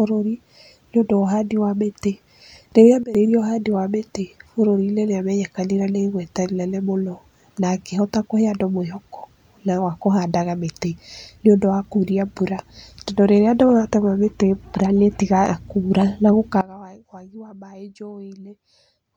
bũrũri nĩũndũ wa ũhandi wa mĩtĩ. Rĩrĩa ambĩrĩirie uhandi wa mĩtĩ bũrũri-inĩ nĩ amenyekanire na igweta rĩnene mũno na akĩhota kũhe andũ mwĩhoko wa kũhandaga mĩtĩ nĩũndũ wa kuuria mbura tondũ rĩrĩa andũ matema mĩtĩ mbura nĩ ĩtigaga kuura na gũkagĩa waagi wa maaĩ njũĩ-inĩ,